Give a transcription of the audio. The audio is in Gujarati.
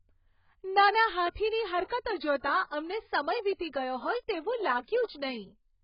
નાના હાથીની હરકતો જોતાં અમને સમય વીતી ગયો હોય તેવું લાગ્યું જ નહીં.